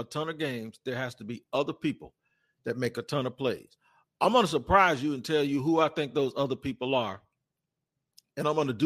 ton of games, there has to be other people that make a ton of plays. I'm going to surprise you and tell you who I think those other people are. And I'm going to do